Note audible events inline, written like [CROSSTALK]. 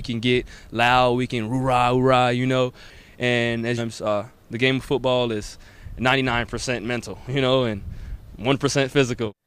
can get loud. We can hoorah, hoorah, you know. And as times, uh, the game of football is 99% mental, [LAUGHS] you know, and 1% physical.